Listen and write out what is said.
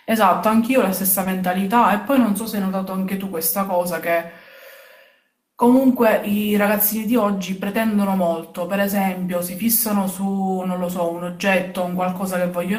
Esatto, anch'io ho la stessa mentalità e poi non so se hai notato anche tu questa cosa che comunque i ragazzini di oggi pretendono molto, per esempio si fissano su, non lo so, un oggetto, un qualcosa che vogliono